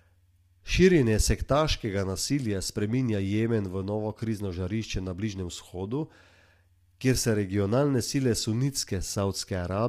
Širjenje sektaškega nasilja spreminja Jemen v novo krizno žarišče na Bližnjem Vzhodu, kjer se regionalne sile sunitske Savdske Arabije